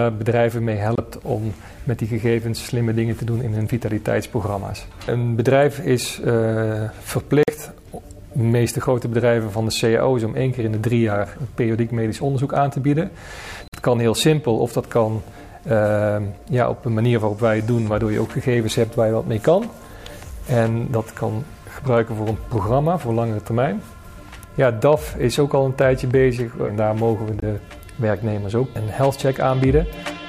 daar bedrijven mee helpt om met die gegevens slimme dingen te doen in hun vitaliteitsprogramma's. Een bedrijf is uh, verplicht, de meeste grote bedrijven van de CAO's, om één keer in de drie jaar een periodiek medisch onderzoek aan te bieden. Dat kan heel simpel of dat kan eh, ja, op een manier waarop wij het doen, waardoor je ook gegevens hebt waar je wat mee kan en dat kan gebruiken voor een programma voor langere termijn. Ja, DAF is ook al een tijdje bezig en daar mogen we de werknemers ook een health check aanbieden.